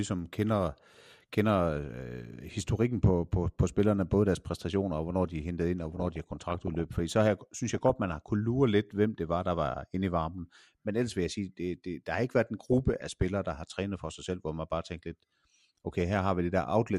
ligesom kender, kender øh, historikken på, på, på spillerne, både deres præstationer og hvornår de er hentet ind og hvornår de har kontraktudløb, for så her, synes jeg godt, man har kunnet lure lidt, hvem det var, der var inde i varmen, men ellers vil jeg sige, det, det, der har ikke været en gruppe af spillere, der har trænet for sig selv, hvor man bare tænker lidt, okay, her har vi det der